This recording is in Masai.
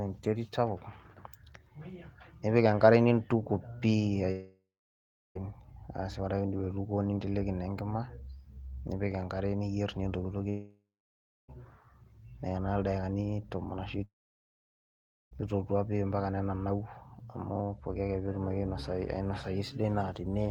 enterit sapuk nipik enkare nituku pii aishu aasi wore ake pii idip aituko ninteleki naa enkima , nipik enkare niyerr , nintokitokie , neyaa ildaikani tomon ashu mitotoua pii ampaka neenanau amu pooke ake pee inasayu esidai naa